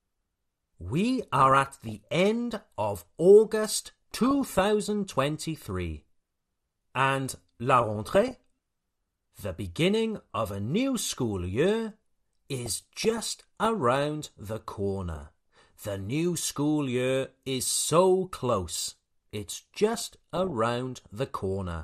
We are at the end of August 2023 and La Rentrée, the beginning of a new school year is just around the corner. The new school year is so close. It's just around the corner.